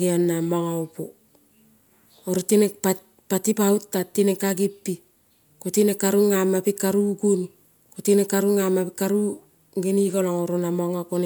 mangeon namana opo, oro tinen pati paon tan konen ka gempi patinen karunama pin karu guono tinen karunama pin karu genekolon, oro namono